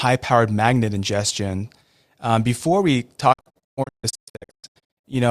high-powered magnet ingestion. Um, before we talk more specifics, you